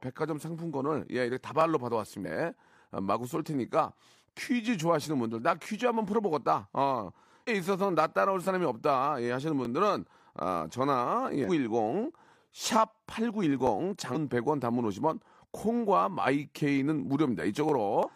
백화점 상품권을 예, 이렇게 다발로 받아왔습니다. 여러분께 마구 쏠 테니까 퀴즈 좋아하시는 분들 나 퀴즈 한번 풀어보겠다. 어, 있어서는 나 따라올 사람이 없다 예, 하시는 분들은 아, 전화 예, 샵8910 샵8910 장문 100원 단문 50원 콩과 마이케이는 무료입니다. 이쪽으로